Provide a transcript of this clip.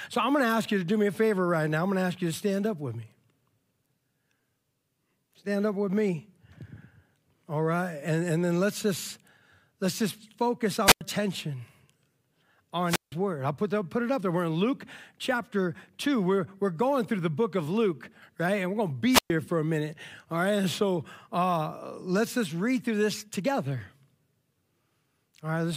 So I'm going to ask you to do me a favor right now. I'm going to ask you to stand up with me. Stand up with me. All right? And, and then let's just, let's just focus our attention on word. I'll put, the, put it up there. We're in Luke chapter 2. We're, we're going through the book of Luke, right? And we're going to be here for a minute, all right? And so uh, let's just read through this together. All right, let's